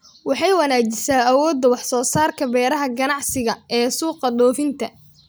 Waxay wanaajisaa awoodda wax-soo-saarka beeraha ganacsiga ee suuqa dhoofinta.